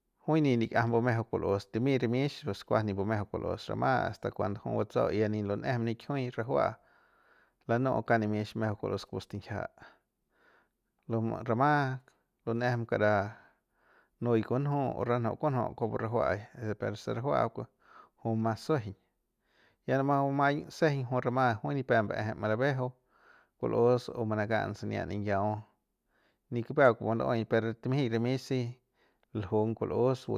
Jui nip likꞌiajam mbumejeu kulꞌus limi rimix pus kuas nip mbumejeu kulꞌus rama hasta kuando jui batsau ya nip lunejem nikjiu rajuaꞌa lanuꞌu kauk nimix mejeu kulꞌus kupu stinjia lu rama lunejem kara nui kunju o ranju kunju kujupu ra juaꞌai de perse rajuaꞌa ku kuju bumaꞌang sujueiñ ya rama bumaiñ sejeiñ jui rama jui nipep mbaeje malabejeu kulꞌus o manakaꞌang sania ninyau nipeuk kupun luꞌei per timji rimix si ljung kulꞌus o